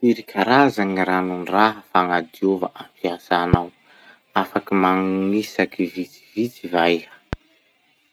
Firy karaza gny ranon-draha fagnadiova ampiasanao? Afaky magnisaky vitsivitsy va iha?